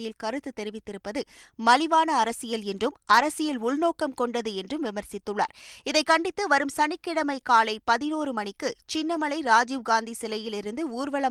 வகையில் கருத்து தெரிவித்திருப்பது மலிவான அரசியல் என்றும் அரசியல் உள்நோக்கம் கொண்டது என்றும் விமர்சித்துள்ளார் இதை கண்டித்து வரும் சனிக்கிழமை காலை பதினோரு மணிக்கு சின்னமலை ராஜீவ்காந்தி சிலையிலிருந்து ஊர்வலமாக